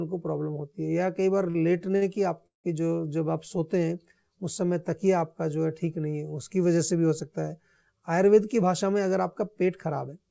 उनको प्रॉब्लम होती है या कई बार लेटने की आपकी जो जब आप सोते हैं उस समय तकिया आपका जो है ठीक नहीं है उसकी वजह से भी हो सकता है आयुर्वेद की भाषा में अगर आपका पेट खराब है